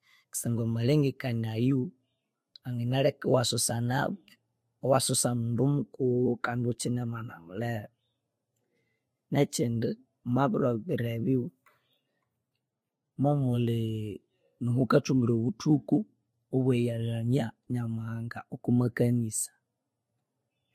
kusangwa amalingekania ayu anganaleka iwasosa nabi. Iwasosa omundu mukulhu, imukyine mwana mulhere, nekyindi omwabiro bibiri ebyo momulhi nimukathungira obuthuku obweriyalhamia Nyamuhanga okomakanisa